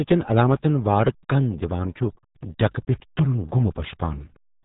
چین علامتن وارٕ كن دِوان چُھ ڈیكہٕ پیٹھۍ ترُن گُمہ پشپان ۔